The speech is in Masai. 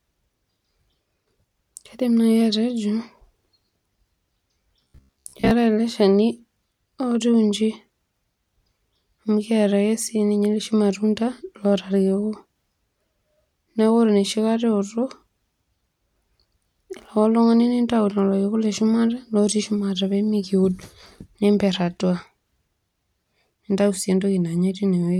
Indim naji atejo, keetae ele shani otiunji amu kiata oshi sinche irmatunda otiu njineaku ore enoshi kata uoto, ilo ake oltungani nintau rkiku le shumata lotii shumata pemekiud nimper atuanintau si entoki nanyae tine.